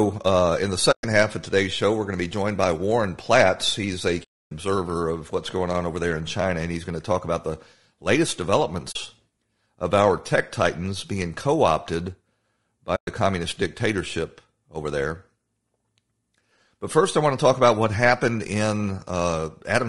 uh, in the second half of today's show, we're going to be joined by Warren Platts. He's a observer of what's going on over there in China, and he's going to talk about the latest developments of our tech titans being co opted by communist dictatorship over there. But first, I want to talk about what happened in uh, Adam